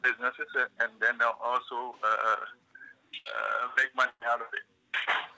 businesses and then also uh, make money out of it.